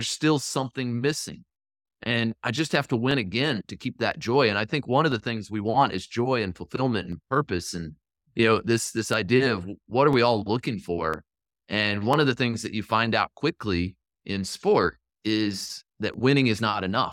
still something missing. And I just have to win again to keep that joy. And I think one of the things we want is joy and fulfillment and purpose. And, you know, this, this idea of what are we all looking for? And one of the things that you find out quickly in sport is that winning is not enough.